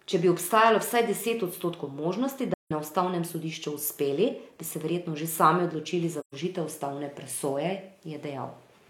Če bi obstajalo vsaj deset odstotkov možnosti, na ustavnem sodišču uspeli, bi se verjetno že sami odločili vložitev ustavne presoje, je dejal.